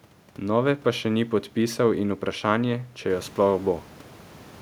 Nove pa še ni podpisal in vprašanje, če jo sploh bo.